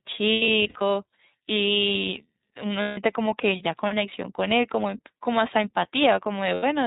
chico y uno siente como que ya conexión con él, como, em- como hasta empatía, como de bueno,